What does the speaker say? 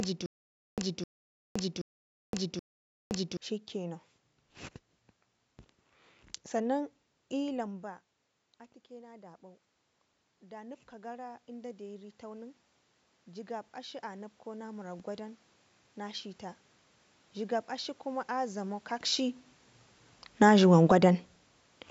shikenan. Sannan ilamba atuke na dabau da nepka gara indade iri tau nen jigab akshi a nepkau na mirak gwadan na shiya jigab kuma a dlama kakshi na dlugwan gwadan.